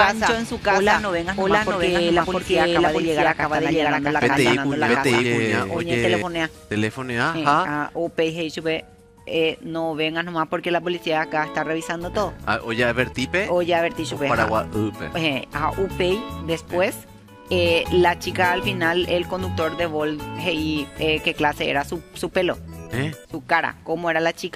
Pancho en su casa, hola, no vengas nomás porque la policía acaba de llegar acá, están allanando la PTI, casa. cuña, oye. Oye, telefonea. Telefonea, ajá. o Eh, no vengas nomás porque la policía acá está revisando todo. Ah, oye, advertipe. Oye, Paraguay, UPE. Eh, después. Eh, la chica al final, el conductor de Volge eh, hey, qué clase era su, pelo, ¿Eh? su cara, cómo era la chica.